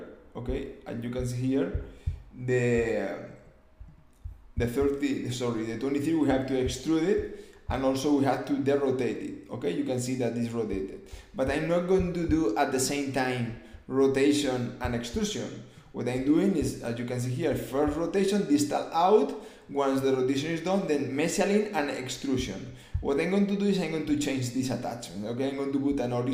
okay, as you can see here, the, the 30, sorry, the 23 we have to extrude it, and also we have to derotate it, okay, you can see that it's rotated. But I'm not going to do at the same time rotation and extrusion, what I'm doing is, as you can see here, first rotation, distal out. Once the rotation is done, then mesialine and extrusion. What I'm going to do is I'm going to change this attachment. Okay, I'm going to put an